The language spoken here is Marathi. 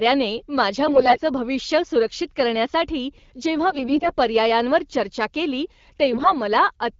माझ्या मुलाचं भविष्य सुरक्षित करण्यासाठी जेव्हा विविध पर्यायांवर चर्चा केली तेव्हा मला